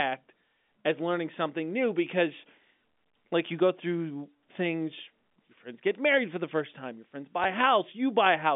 as learning something new because, like, you go through things your friends get married for the first time. Your friends buy a house. You buy a house.